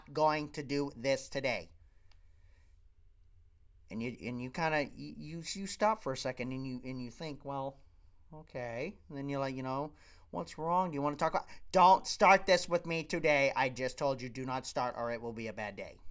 going to do this today and you and you kind of you you stop for a second and you and you think well okay and then you're like you know what's wrong do you want to talk about don't start this with me today i just told you do not start or it will be a bad day